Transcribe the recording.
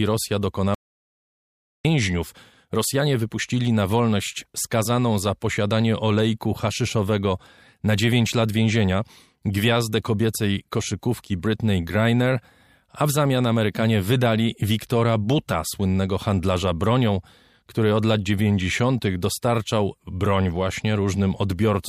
Rosja dokonały więźniów. Rosjanie wypuścili na wolność skazaną za posiadanie olejku haszyszowego na 9 lat więzienia gwiazdę kobiecej koszykówki Britney Griner – a w zamian Amerykanie wydali Wiktora Buta, słynnego handlarza bronią, który od lat 90. dostarczał broń właśnie różnym odbiorcom